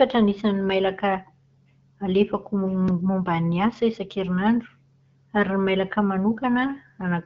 Efatra ny isan'ny mailaka alefako momba ny asa isan-kerinandro. Ary ny mailaka manokana, anaky